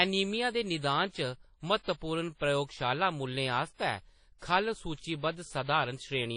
anaemia दे निदान च महत्वपूर्ण प्रयोगशाला मूल्लें आस्तै खʼल्ल सूचीबद्ध सधारण श्रेणियाँ